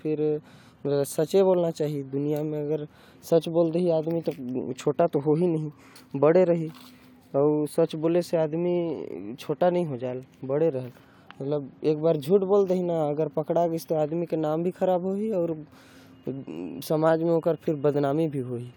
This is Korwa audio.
बोले के चाही। सच बोलेले आदमी छोटा नही हो जाथे।